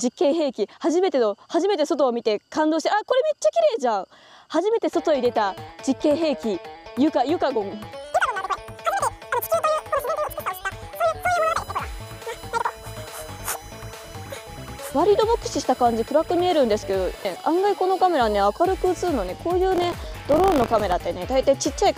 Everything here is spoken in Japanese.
実験兵器初めての初めて外を見て感動してあこれめっちゃ綺麗じゃん初めて外に出た実験兵器ユカユカゴン割と目視した感じ暗く見えるんですけど、ね、案外このカメラね明るく映るのねこういうねドローンのカメラってね大体ちっちゃいカ